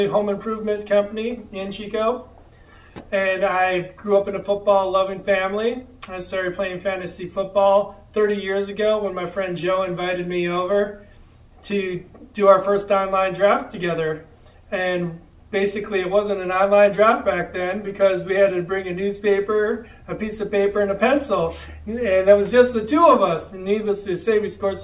home improvement company in Chico. And I grew up in a football-loving family. I started playing fantasy football 30 years ago when my friend Joe invited me over to do our first online draft together. And basically it wasn't an online draft back then because we had to bring a newspaper, a piece of paper, and a pencil. And that was just the two of us. And needless to say, we scored